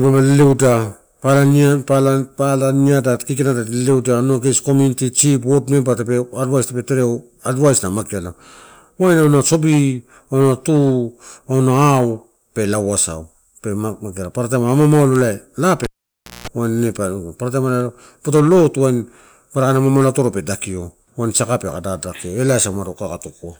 dipalama leleuda pala niala, pala-pala, neada, kikinadai di leleuda, anua gegesi, community, chief, wot member advice tape tereo, advice na mageala wain auna sobi auna tu, auna au pe lau asau, pe magea. Paparataim ama amalo elai la pe wain ine pa, poto lotu ama amalo atoro pe dakio wain saka peka dadakio, elai asa kaua kai tukuo.